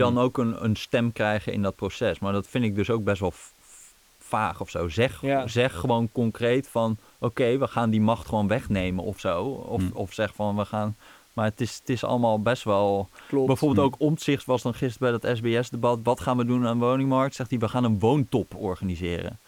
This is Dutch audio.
dan ook een, een stem krijgen in dat proces. Maar dat vind ik dus ook best wel vaag of zo. Zeg, zeg gewoon concreet van oké, we gaan die macht gewoon wegnemen of zo. Of, hm. of zeg van we gaan maar het is, het is allemaal best wel... Bijvoorbeeld mm. ook Omtzigt was dan gisteren bij dat SBS-debat. Wat gaan we doen aan woningmarkt? Zegt hij, we gaan een woontop organiseren.